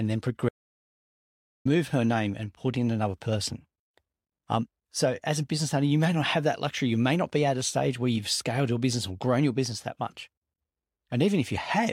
and then progressively remove her name and put in another person. Um, so, as a business owner, you may not have that luxury. You may not be at a stage where you've scaled your business or grown your business that much. And even if you have,